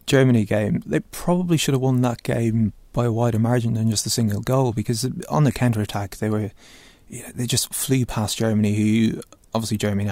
Germany game, they probably should have won that game by a wider margin than just a single goal because on the counter attack, they were. You know, they just flew past Germany, who obviously Germany